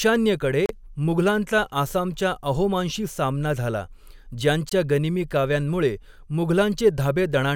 ईशान्येकडे, मुघलांचा आसामच्या अहोमांशी सामना झाला, ज्यांच्या गनिमी काव्यांमुळे मुघलांचे धाबे दणाणले.